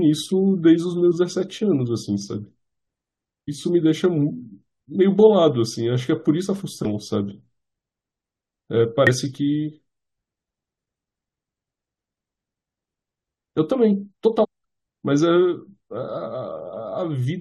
nisso desde os meus 17 anos, assim, sabe? Isso me deixa mu- meio bolado, assim. Acho que é por isso a frustração, sabe? É, parece que eu também, total. Mas é, a, a, a vida